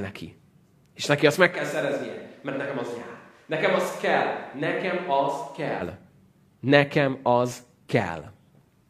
neki. És neki azt meg kell szereznie, mert nekem az jár. Nekem az kell. Nekem az kell. Nekem az kell.